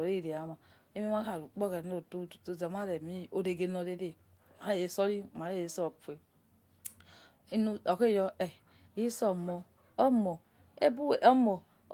lai re' ama, oghena oduni oduni mare mio oreghe lorele mai re fi ohi mare fiokhue, omo